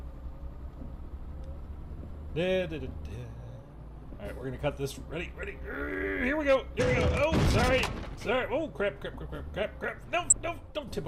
Da, da, da, Alright, we're gonna cut this. Ready, ready. Here we go. Here we go. Oh, sorry. Sorry. Oh, crap, crap, crap, crap, crap, crap. No, no, don't tip